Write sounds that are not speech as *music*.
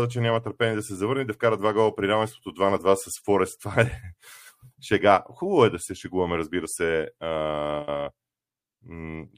че няма търпение да се завърне, да вкара два гола при равенството 2 на 2 с Форест. *laughs* Това е шега. Хубаво е да се шегуваме, разбира се, а, м-